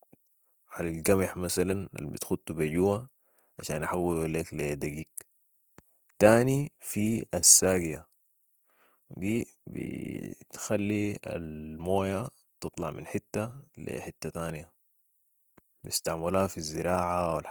علي القمح مثلاً البتختو بي جوة عشان يحولو ليك لي دقيق تاني في الساقية دي بتخلي الموية تطلع من حتة لي حتة تانية بيستعملوها في الزراعة و